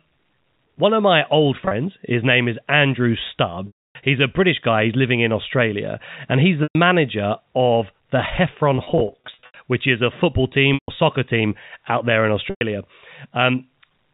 one of my old friends, his name is Andrew Stubbs. He's a British guy, he's living in Australia, and he's the manager of the Heffron Hawks, which is a football team soccer team out there in Australia. Um,